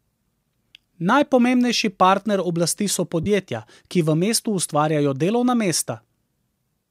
Najpomembnejši partner oblasti so podjetja, ki v mestu ustvarjajo delovna mesta.